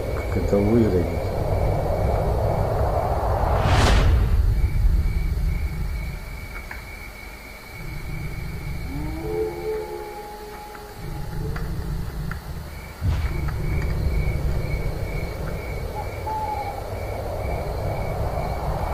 как это выглядит.